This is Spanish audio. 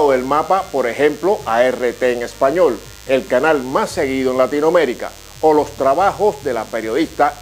del mapa, por ejemplo, a RT en español, el canal más seguido en Latinoamérica, o los trabajos de la periodista